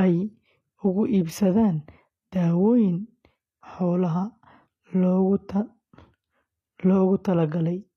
ay ugu iibsadaan daawooyin xoolaha loogu tala galay,